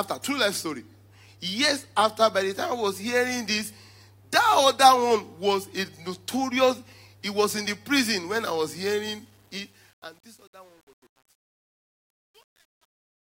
after, true life story, years after, by the time I was hearing this, that other one was a notorious, he was in the prison when I was hearing it, and this other one was a pastor. Don't ever say